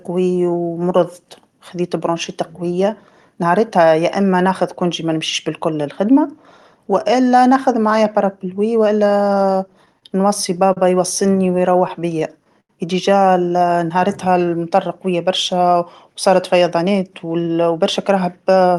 بالقوي ومرضت، خذيت إلتهاب الشعب الهوائيه قويه، نهارتها يا إما ناخذ عطلة مرضية ما نمشيش بالكل للخدمة، وإلا ناخذ معايا مظلة ولا نوصي بابا يوصلني ويروح بيا، أساسا نهارتها المطر قويه برشا وصارت فياضانات وال- برشا كرهب